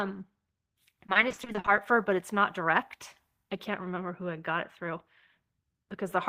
Um, mine is through the Hartford, but it's not direct. I can't remember who I got it through because the